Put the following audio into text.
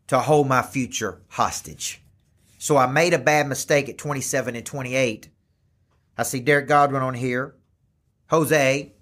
to hold my future hostage. So I made a bad mistake at 27 and 28. I see Derek Godwin on here, Jose.